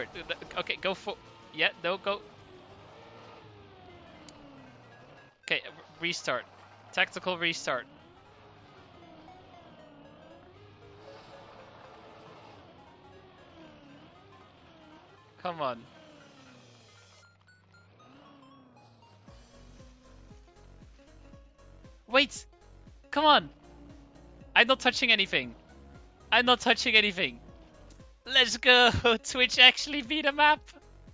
Okay, go for... Yeah, no, go... Okay, restart. Tactical restart. Come on. Wait! Come on! I'm not touching anything. I'm not touching anything. Let's go! Twitch actually beat a map!